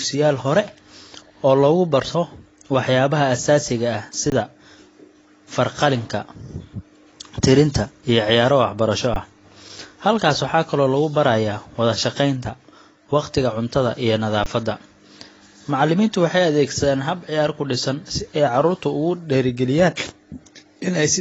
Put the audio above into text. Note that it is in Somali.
dugsiyaal hore oo lagu barto waxyaabaha aasaasiga ah sida farqallinta, tirinta, iyo ciyaaro waxbarasho ah. Halkaas waxaa kaloo lagu barayaa wada-shaqaynta, waqtiga cuntada, iyo nadaafadda. Macallimiintu waxay adeegsadaan hab ciyaar ku dhisan si ay carruurta ugu dhiirrigeliyaan in ay si